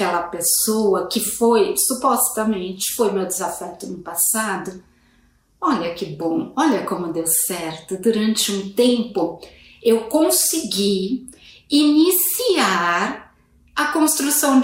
aquela pessoa que foi, supostamente, foi meu desafeto no passado. Olha que bom, olha como deu certo. Durante um tempo eu consegui iniciar a construção